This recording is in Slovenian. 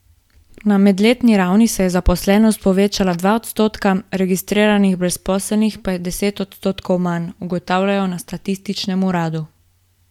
Na medletni ravni se je zaposlenost povečala dva odstotka, registriranih brezposelnih pa je deset odstotkov manj, ugotavljajo na statističnem uradu.